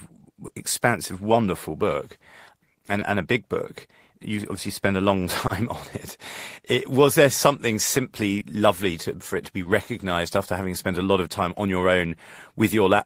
expansive, wonderful book, and and a big book you obviously spend a long time on it. it was there something simply lovely to, for it to be recognised after having spent a lot of time on your own with your